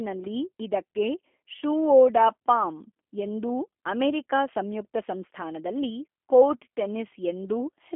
ಇದಕ್ಕೆ jeu de paume ಎಂದೂ America ಸಂಯುಕ್ತ ಸಂಸ್ಥಾನದಲ್ಲಿ ಕೋರ್ಟ್ ಟೆನಿಸ್ ಎಂದೂ